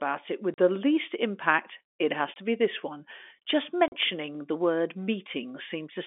about it with the least impact, it has to be this one. Just mentioning the word meeting seems to